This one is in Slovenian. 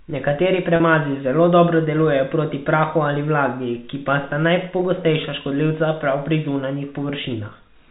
Nekateri premazi zelo dobro delujejo proti prahu ali vlagi, ki pa sta najpogostejša škodljivca prav pri zunanjih površinah.